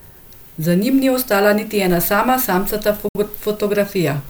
Za njim ni ostala niti ena sama samcata fotografija.